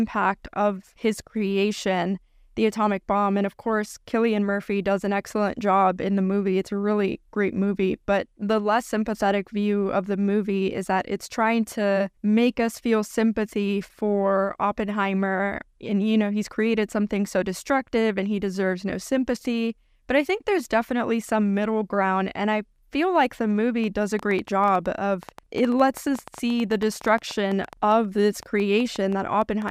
impact of his creation the atomic bomb. And of course, Cillian Murphy does an excellent job in the movie. It's a really great movie. But the less sympathetic view of the movie is that it's trying to make us feel sympathy for Oppenheimer. And, you know, he's created something so destructive and he deserves no sympathy. But I think there's definitely some middle ground. And I feel like the movie does a great job of it lets us see the destruction of this creation that Oppenheimer